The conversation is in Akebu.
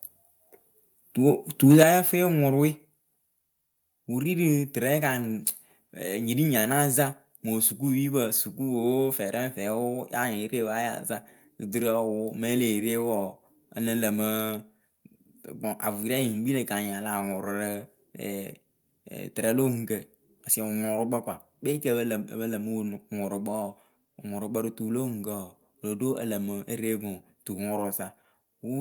Tuwo tusa yǝfɨ yɨŋ ŋʊrʊ we wɨ ri rɨ tɨrɛ kanyɩŋ nyiriŋnyi nyana zaŋ mosukupipǝ sukuwoo fɛrɛŋfɛ woo anyɩŋ yerewɨ yayazaŋ dudurǝ wʊ me e lee re wɔɔ ǝlɨŋ lǝǝmɨ bɔŋ avuyirɛŋ yɨŋ kpii lǝ kanyɩŋ a láa ŋʊrʊrɨ tɨrɛ lo oŋuŋkǝ asɛ wɨ ŋʊrʊkǝ kɔa kpe kǝpǝ ǝpǝ lǝmɨ wɨŋʊrʊkpǝ wɔɔ wɨŋʊrʊkpǝ rɨ tuu lo oŋuŋkǝ wɔɔ wɨlo ɖo ǝlǝmɨ ere ŋwɨ tuŋʊrʊsa wu